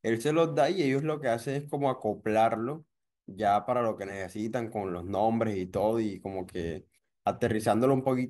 él se los da y ellos lo que hacen es como acoplarlo ya para lo que necesitan con los nombres y todo y como que aterrizándolo un poquito